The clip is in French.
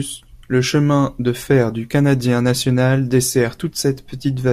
sus, le chemin de fer du Canadien National dessert toute cette petite